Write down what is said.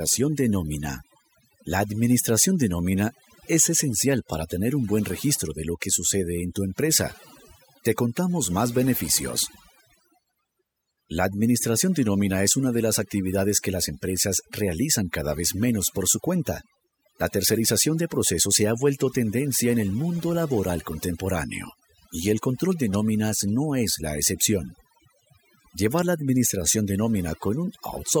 de nómina. La administración de nómina es esencial para tener un buen registro de lo que sucede en tu empresa. Te contamos más beneficios. La administración de nómina es una de las actividades que las empresas realizan cada vez menos por su cuenta. La tercerización de procesos se ha vuelto tendencia en el mundo laboral contemporáneo, y el control de nóminas no es la excepción. Llevar la administración de nómina con un outsourcing